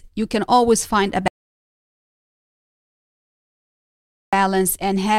you can always find a balance and